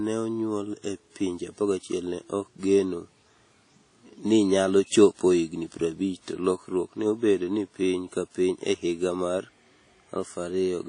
ne onyuol e pinje 11 ne ok geno ni nyalo chopo higni 50 to lokruok ne obedo ni piny ka piny e higa mar